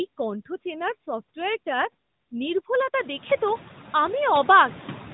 এই কণ্ঠ চেনার সফ্টওয়্যারটার নির্ভুলতা দেখে তো আমি অবাক!